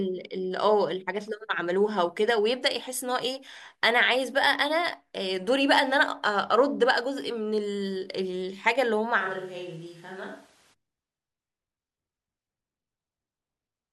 ال ال- اه الحاجات اللي هم عملوها وكده ويبدأ يحس ان هو ايه انا عايز بقى انا آه، دوري بقى ان انا آه، ارد بقى جزء من ال- الحاجة اللي هم عملوها لي دي فاهمة؟